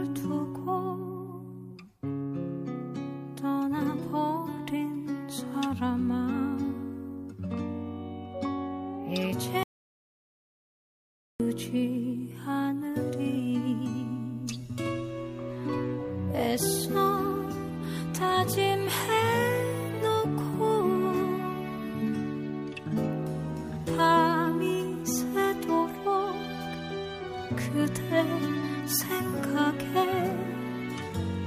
두고 떠나버린 사람아 이젠 부르지 않으리 다지